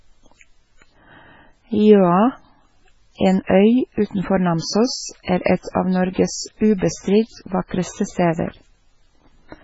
Jøa, en øy utenfor Namsos, er et av Norges ubestridt vakreste steder.